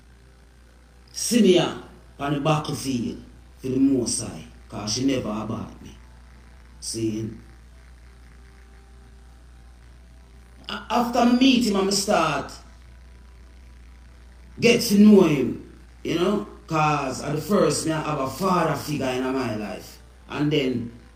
see me on the back of field for the most side, because she never about me seeing after meeting, meet him, I'm start get to know him, you know, cause at the first me I have a father figure in my life, and then